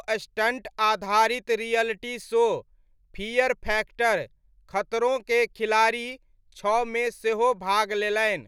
Stunt आधारित reality show Fear Factor, खतरों के खिलाड़ी छओमे सेहो भाग लेलनि।